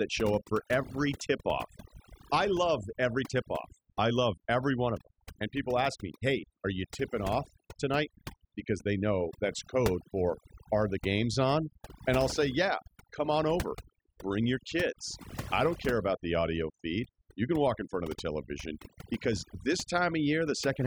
that show up for every tip off. I love every tip off, I love every one of them. And people ask me, hey, are you tipping off tonight? Because they know that's code for are the games on? And I'll say, yeah, come on over, bring your kids. I don't care about the audio feed. You can walk in front of the television because this time of year, the second